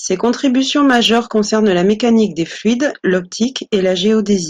Ses contributions majeures concernent la mécanique des fluides, l'optique et la géodésie.